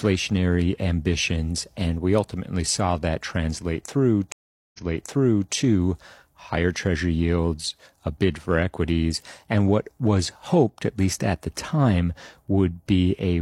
reflationary ambitions. And we ultimately saw that translate through to higher treasury yields, a bid for equities, and what was hoped, at least at the time, would be a